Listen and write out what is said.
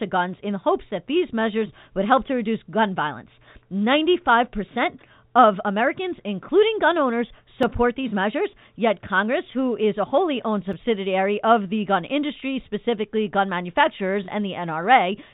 to guns in hopes that these measures would help to reduce gun violence. 95% of Americans, including gun owners, support these measures, yet Congress, who is a wholly owned subsidiary of the gun industry, specifically gun manufacturers and the NRA,